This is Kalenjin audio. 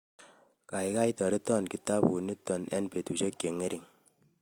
kaikai toreto kitabut nitok eng betushek che ngering